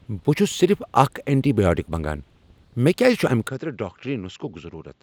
بہٕ چھُس صرف اکھ اینٹی بایوٹک منٛگان! مےٚ کیٛاز چھُ امہ خٲطرٕ ڈاکٹری نسخک ضرورت